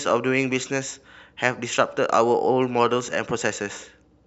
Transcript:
of doing business have disrupted our old models and processes